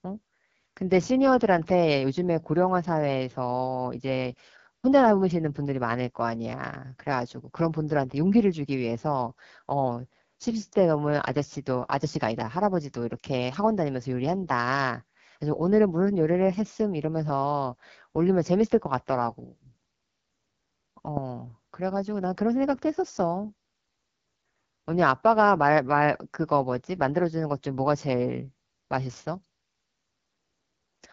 응? 근데 시니어들한테 요즘에 고령화 사회에서 이제 혼자 남으시는 분들이 많을 거 아니야. 그래가지고 그런 분들한테 용기를 주기 위해서 어 70대 넘은 아저씨도 아저씨가 아니다 할아버지도 이렇게 학원 다니면서 요리한다. 그래서 오늘은 무슨 요리를 했음 이러면서 올리면 재밌을 것 같더라고. 어 그래가지고 난 그런 생각도 했었어. 언니 아빠가 말 말 그거 뭐지 만들어주는 것 중 뭐가 제일 맛있어?